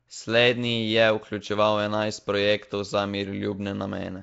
Slednji je vključeval enajst projektov za miroljubne namene.